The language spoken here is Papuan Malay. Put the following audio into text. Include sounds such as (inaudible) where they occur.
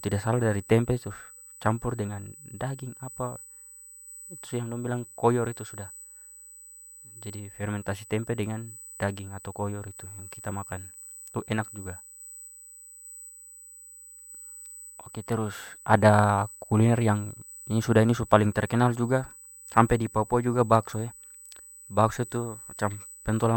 tidak salah dari tempe trus campur dengan daging, apa, itsuda yang dong bilang koyor itu sudah. Jadi fermentasi tempe dengan daging atau koyor itu yang kita makan. (unintelligible) enak juga. Ok, terus ada kuliner yang ini sudah- ini su paling terkenal juga sampe di papua juga bakso e. Bakso tu macam